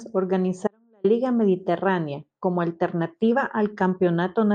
organizaron Liga Mediterránea como alternativa al campeonato